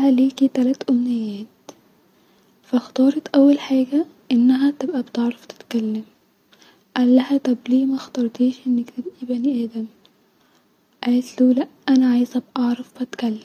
ليكي تلات امنيات-فاختارت اول حاجه انها تبقي بتعرف تتكلم قالها طب ليه مختارتيش انك تبقي بني ادم-قالتلو لا انا عايزه ابقي اعرف